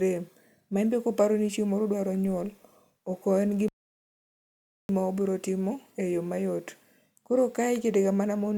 rem ma en be koparo ni chieng' moro odwaro nyuol, ok en gima obiro timo eyo mayot. Koro kae iketega mana mon